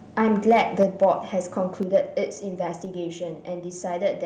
I'm glad the board has concluded its investigation and decided